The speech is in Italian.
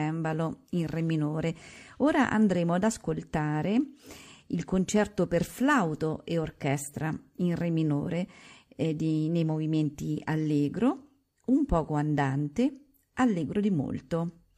clavicembalo in re minore. Ora andremo ad ascoltare il concerto per flauto e orchestra in re minore eh, di, nei movimenti allegro, un poco andante, allegro di molto.